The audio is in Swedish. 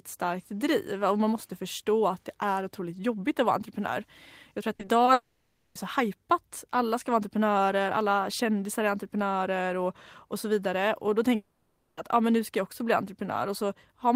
starkt driv och man måste förstå att det är otroligt jobbigt att vara entreprenör. Jag tror att idag så hajpat. Alla ska vara entreprenörer, alla kändisar är entreprenörer och, och så vidare. Och då tänker att ah, men nu ska jag också bli entreprenör. Och så har